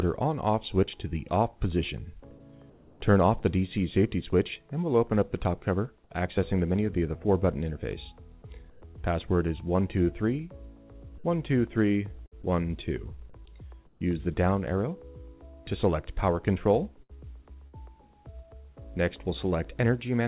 on-off switch to the off position. Turn off the DC safety switch and we'll open up the top cover, accessing the menu via the 4-button interface. Password is 123 Use the down arrow to select power control. Next we'll select energy